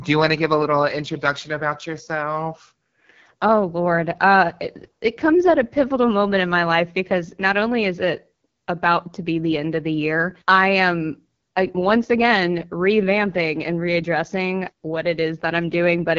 Do you want to give a little introduction about yourself? Oh, Lord. Uh, it, it comes at a pivotal moment in my life because not only is it about to be the end of the year, I am I, once again revamping and readdressing what it is that I'm doing. But